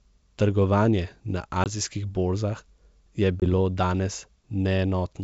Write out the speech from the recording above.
Trgovanje na azijskih borzah je bilo danes neenotno.